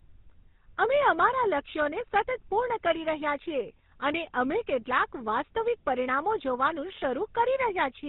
અમે અમારા લક્ષ્યોને સતત પૂર્ણ કરી રહ્યા છીએ અને અમે કેટલાક વાસ્તવિક પરિણામો જોવાનું શરૂ કરી રહ્યા